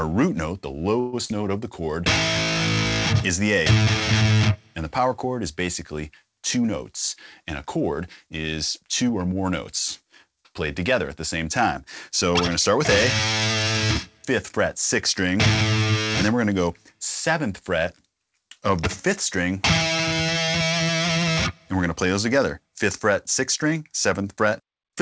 Our root note, the lowest note of the chord, is the A. And the power chord is basically two notes, and a chord is two or more notes played together at the same time. So we're going to start with A, fifth fret, sixth string, and then we're going to go seventh fret of the fifth string, and we're going to play those together. Fifth fret, sixth string, seventh fret,